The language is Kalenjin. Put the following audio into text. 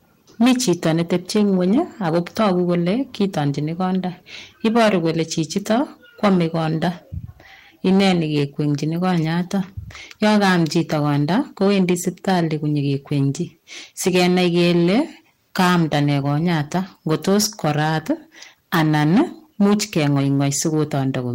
Mi chito netepchie ngueny ako toku kole kotonchin konda iboruu kole chichiton kwome konda inee nekikwenkin konyaton yon kaam chito konda kowendi sipitali konyokikwenji asikenai kele kaamda nee konyaton kotos korat tii anan nii imuch kengoigoi sikotondo